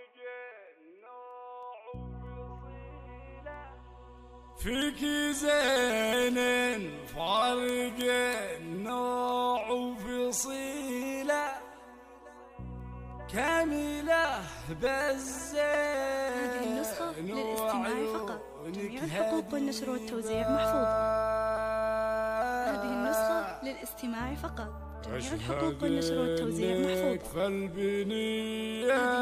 نوع وفصيلة فيك زين فرق النوع وفصيلة كاملة بالزين هذه النسخة للاستماع فقط جميع الحقوق والنشر والتوزيع محفوظة هذه النسخة للاستماع فقط حقوق النشر والتوزيع محفوظة قلبني